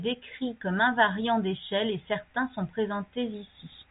décrits comme invariants d'échelle et certains sont présentés ici.